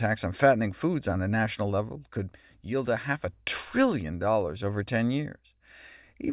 tax on fattening foods on a national level could yield a half a trillion dollars over 10 years.